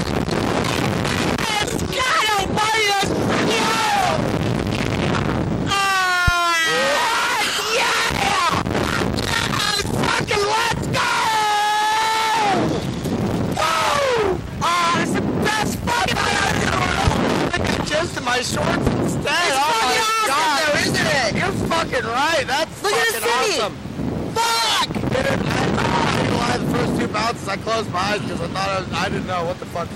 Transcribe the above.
my shorts instead. It's oh my awesome god, though, isn't it? You're fucking right. That's Look fucking awesome. Fuck! Dude, I, I the first two bounces I closed my eyes because I thought I, was, I didn't know what the fuck was